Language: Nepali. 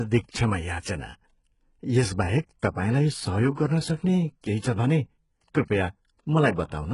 हार्दिक क्षमा याचना! यसबाहेक तपाईँलाई सहयोग गर्नसक्ने केही छ भने कृपया मलाई बताउन